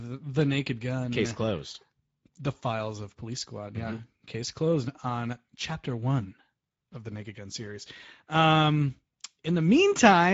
The Naked Gun. Case closed. The Files of Police Squad. Yeah. Mm-hmm. Case closed on chapter one of the Naked Gun series. Um, in the meantime,